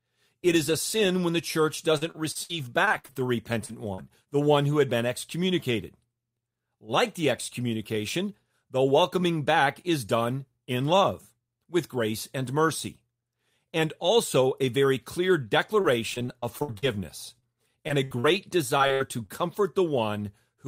it is a sin when the church doesn't receive back the repentant one, the one who had been excommunicated. Like the excommunication, the welcoming back is done in love, with grace and mercy and also a very clear declaration of forgiveness and a great desire to comfort the one who